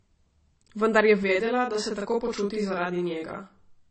Vendar je vedela, da se tako počuti zaradi njega.